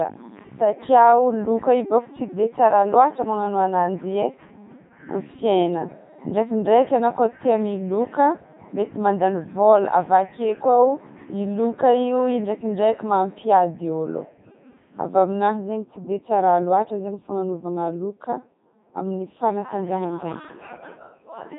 Satria loka io boko tsy dia tsara loatra magnano ananjy ie amin'ny fiainana. Ndraikidraiky anao koa tia miloka, mety mandany vôla. Avake koa ny loka io ndraikindraiky mampiady olo. Avy aminà zegny tsy dia tsara loatra fagnanovagna loka amin'ny fanatanjahan-tegna.